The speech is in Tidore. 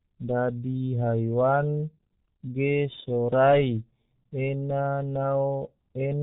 dadi haiwan ge sorai ena nao ena